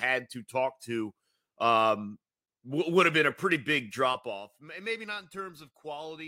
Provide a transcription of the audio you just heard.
had to talk to, um, w- would have been a pretty big drop off. Maybe not in terms of quality